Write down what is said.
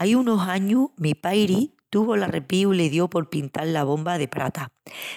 ai unus añus mi pairi tuvu l'arrepíu i le dio por pintak ka bomba de prata.